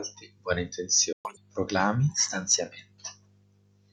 buone intenzioni, proclami, stanziamenti.